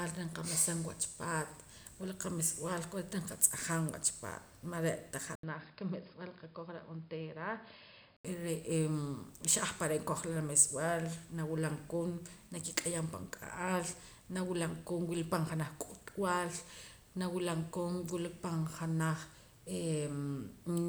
reh nqamesam wach paat wula qamesb'aal kore'eet reh qatz'ajam wach paat mare'ta janaj ka' meesb'al qakoj reh onteera re'ee xa ahpare nkojra la meesb'al nawulam koon nakik'ayam pan k'a'al nawulam koon wila pan janaj k'utb'al nawulam koon wila pan janaj ee